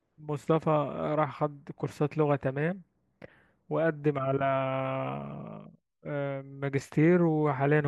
مصطفى راح خد كورسات لغة تمام وقدم على آه، ماجستير وحاليا